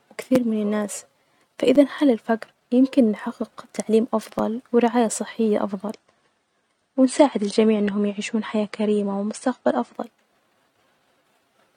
وكثير من الناس فإذا انحل الفقر يمكن نحقق تعليم أفظل، رعاية صحية أفظل، ونساعد الجميع أنهم يعيشون حياة كريمة ومستقبل أفظل.